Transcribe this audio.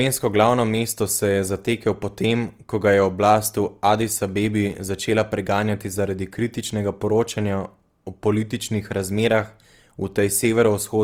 slovensko glavno mesto se je zatekel po tem, ko ga je oblast v Adis Abebi začela preganjati zaradi kritičnega poročanja o političnih razmerah v tej severovzhodni